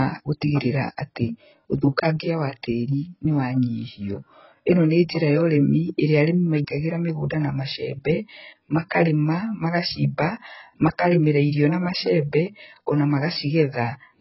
gũtigĩrĩra atĩ ũthũkangia wa tĩri nĩ wanyihio. Ĩno nĩ njĩra yorĩmi ĩrĩa arĩmi maingagĩra mĩgũnda na macembe, makarĩma, magacimba, makarĩmĩra irio na macembe, ona magacigetha